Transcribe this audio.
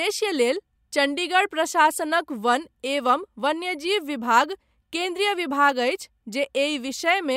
उद्देश्य लेल चण्डीगढ़ प्रशासनक वन एवं वन्यजीव विभाग केन्द्रीय विभाग अछि जे एहि विषयमे